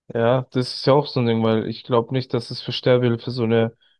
ja, das ist ja auch so ein Ding, weil ich glaube nicht, dass es für Sterbehilfe so eine